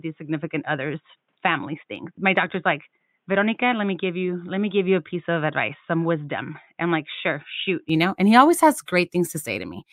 the significant others family things my doctor's like Veronica, let me give you let me give you a piece of advice, some wisdom. I'm like, sure, shoot, you know. And he always has great things to say to me.